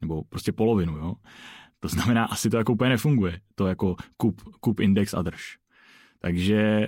nebo prostě polovinu. Jo? To znamená, asi to jako úplně nefunguje, to jako kup, kup index a drž. Takže